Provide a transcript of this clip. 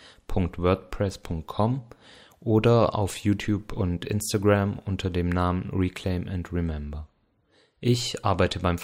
oder auf YouTube und Instagram unter dem Namen Reclaim and Remember. Ich arbeite beim